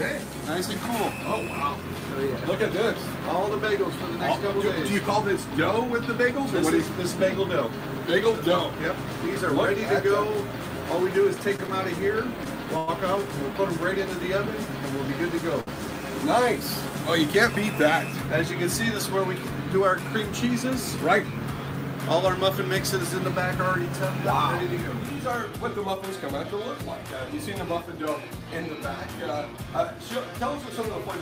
Okay. Nice and cool. Oh, wow. Oh, yeah. Look at this. All the bagels for the next All, oh, couple do, days. Do you call this dough with the bagels? This or what is, is this bagel dough? Bagel dough. Yep. These are Look ready to go. Them. All we do is take them out of here, walk out, we'll put them right into the oven, and we'll be good to go. Nice. Oh, you can't beat that. As you can see, this is where we do our cream cheeses. Right. All our muffin mixes in the back already topped wow. ready to go. These are what the muffins come out to look like. Uh, you seen the muffin dough in the back. Uh, uh, show, tell us what some of the flavors